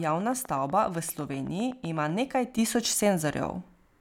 javna stavba v Sloveniji ima nekaj tisoč senzorjev.